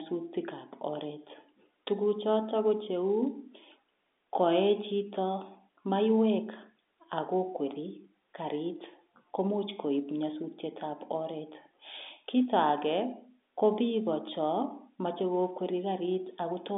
nyosutikab oreet, tukuchutok ko cheuu koee chito maiwek ak ko kwerii karit koimuch koib nyosutietab oreet, kiit akee ko biik chon moche kokwere karit ak kotonno